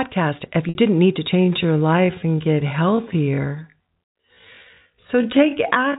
podcast if didn't need to change your life and get healthier. So take